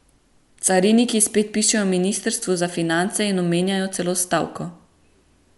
Cariniki spet pišejo ministrstvu za finance in omenjajo celo stavko.